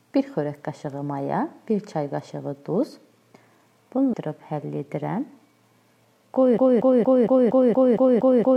1 xörək qaşığı maya, 1 çay qaşığı duz. Bunları qarışdırıb həll edirəm. Qoyuram aktivləşsin.